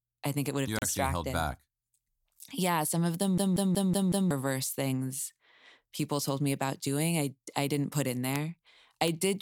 I think it would have you distracted. held back. Yeah, some of the perverse things people told me about doing, I, I didn't put in there I did